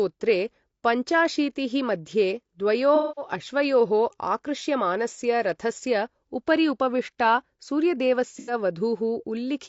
स्तोत्रे पञ्चाशीतिः मध्ये द्वयोः अश्वयोः आकृष्यमानस्य रथस्य उपरि उपविष्टा सूर्यदेवस्य वधूः उल्लिखितः